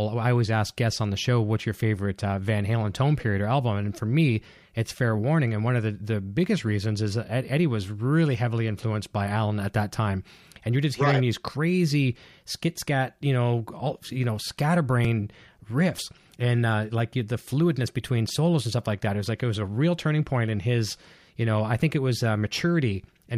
I always ask guests on the show, "What's your favorite uh, Van Halen tone period or album?" And for me, it's Fair Warning. And one of the, the biggest reasons is that Eddie was really heavily influenced by Alan at that time, and you're just hearing right. these crazy skit scat, you know, all, you know, scatterbrain riffs and uh, like the fluidness between solos and stuff like that. It was like it was a real turning point in his you know, I think it was uh, maturity in